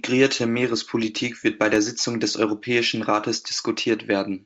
integrierte Meerespolitik wird bei der Sitzung des Europäischen Rates diskutiert werden.